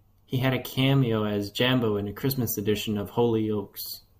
He had a cameo as Jambo in a Christmas edition of "Hollyoaks".